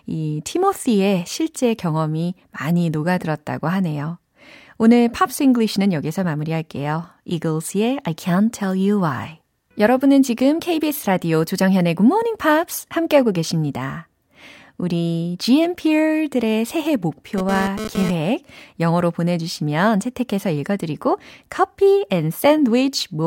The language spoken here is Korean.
이 티모시의 실제 경험이 많이 녹아들었다고 하네요. 오늘 팝스 잉글리시는 여기서 마무리할게요. 이글스의 I Can't Tell You Why. 여러분은 지금 KBS 라디오 조정현의 Good Morning Pops 함께하고 계십니다. 우리 GMP들의 새해 목표와 계획 영어로 보내주시면 채택해서 읽어드리고 커피 앤 샌드위치